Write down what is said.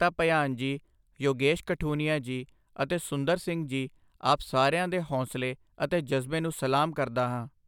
ਭਯਾਨ ਜੀ, ਯੋਗੇਸ਼ ਕਠੁਨਿਯਾ ਜੀ ਅਤੇ ਸੁੰਦਰ ਸਿੰਘ ਜੀ ਆਪ ਸਾਰਿਆਂ ਦੇ ਹੌਸਲੇ ਅਤੇ ਜਜ਼ਬੇ ਨੂੰ ਸਲਾਮ ਕਰਦਾ ਹਾਂ।